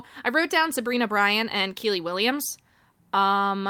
I wrote down Sabrina Bryan and Kiely Williams. Um,